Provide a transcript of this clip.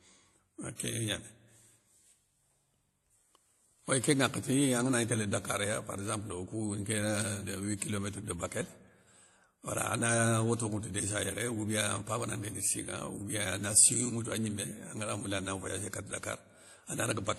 kén gnani. Wéy kén ŋwakhati angana gni dakar ya paréxemple, okou nkéna wi kolométre de bakel, wala anda woto ŋoutou, déja yéré oubien an mpaba na ndéni sinŋa, oubien an na sin nŋwoutou an gnimé angana gna mouli ana voyagé kat dakar ana daga bakél